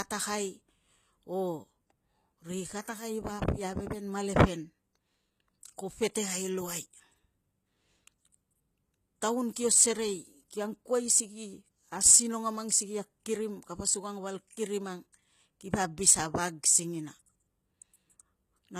katakai, o ri katakai vap i aiveven malapen ko petekai luai, taun kio serei ki angkuai si ki asinong a mang sikei a kirim kapa asukang val kirim ang kipa abiis a vag singina. Na